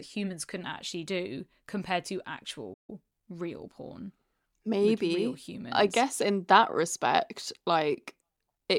humans couldn't actually do compared to actual real porn maybe humans. I guess in that respect, like it